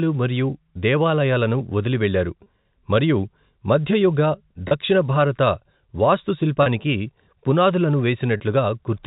మరియు దేవాలయాలను వదిలి వెళ్లారు మరియు మధ్యయుగ దక్షిణ భారత వాస్తుశిల్పానికి పునాదులను వేసినట్లుగా